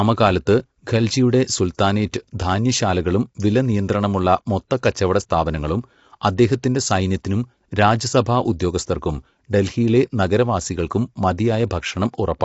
ക്ഷാമകാലത്ത് ഖൽജിയുടെ സുൽത്താനേറ്റ് ധാന്യശാലകളും വിലനിയന്ത്രണമുള്ള മൊത്തക്കച്ചവട സ്ഥാപനങ്ങളും അദ്ദേഹത്തിന്റെ സൈന്യത്തിനും രാജസഭാ ഉദ്യോഗസ്ഥർക്കും ഡൽഹിയിലെ നഗരവാസികൾക്കും മതിയായ ഭക്ഷണം